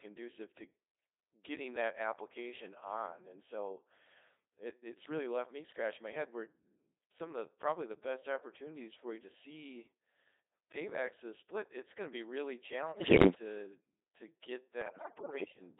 conducive to getting that application on, and so it it's really left me scratching my head. Where some of the probably the best opportunities for you to see paybacks to the split, it's going to be really challenging to to get that operation